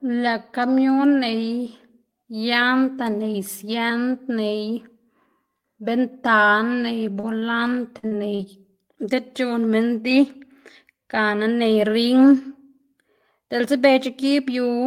lëꞌ kamion ney yanta, ney siëd, ney bentan, ney bolante, ney diꞌt c̲h̲on minn di gana ney rin diꞌltse bec̲h̲e giꞌb yu